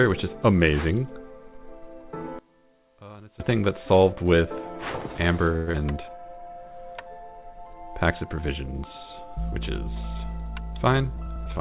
which is amazing. Uh, and it's a thing that's solved with amber and Packs of provisions, which is fine. It's